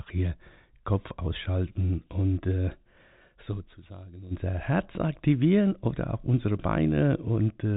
hier Kopf ausschalten und äh, sozusagen unser Herz aktivieren oder auch unsere Beine und